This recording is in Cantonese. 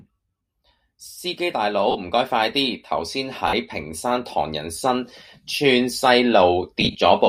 司機大佬唔該快啲，頭先喺屏山唐人新村西路跌左部